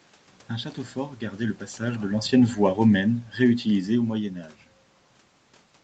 Un château fort gardait la passage de l'ancienne voie romaine réutilisée au Moyen Âge.